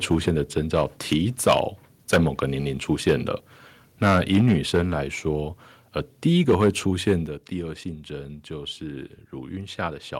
出现的征兆，提早在某个年龄出现了。那以女生来说，呃，第一个会出现的第二性征就是乳晕下的小